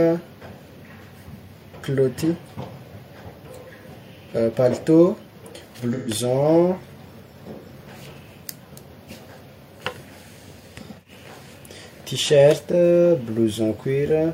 kilaoty, palitô, blouson, tiserta, blouson cuir,